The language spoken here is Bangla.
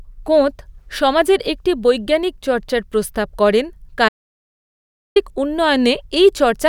কোঁৎ সমাজের একটি বৈজ্ঞানিক চর্চার প্রস্তাব করেন উন্নয়নে এই চৰ্চা